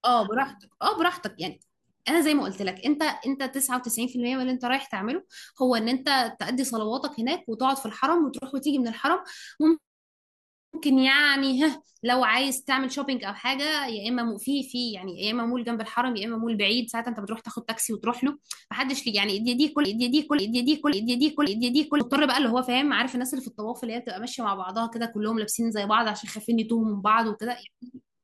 اه براحتك اه براحتك يعني انا زي ما قلت لك انت انت 99% من اللي انت رايح تعمله هو ان انت تأدي صلواتك هناك وتقعد في الحرم وتروح وتيجي من الحرم ممكن يعني ها لو عايز تعمل شوبينج او حاجه يا اما مو- في في يعني يا اما مول جنب الحرم يا اما مول بعيد ساعتها انت بتروح تاخد تاكسي وتروح له محدش ليه يعني دي, دي كل مضطر بقى اللي هو فاهم عارف الناس اللي في الطواف اللي هي بتبقى ماشيه مع بعضها كده كلهم لابسين زي بعض عشان خايفين يتوهوا من بعض وكده